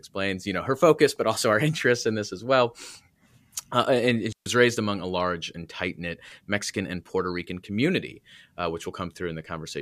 explains, you know, her focus, but also our interest in this as well. Uh, and, and, was raised among a large and tight knit Mexican and Puerto Rican community, uh, which will come through in the conversation